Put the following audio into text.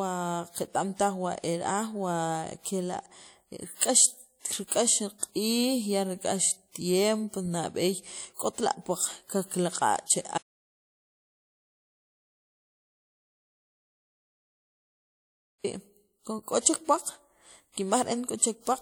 wa qet am taj wa ra'aj wa kela' k'ax rik'ax li q'iij ya rik'ax tiempo nab'eey k'ot la' puwaq kiklaq'a' che rii' rima k'o chek puwaq kinb'aj re'en k'o chek puwaq